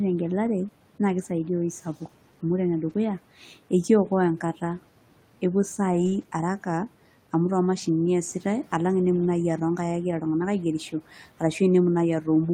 tengelare naa kisaidia eweuji sapuk amu or enedukuya ekiokoa enkata epuo isaai araka amu toomashinini eesitai alang' tenemutu naai aa toonkaik egira illtung'anak aigerisho ashu tenemutu naai aa toombukui.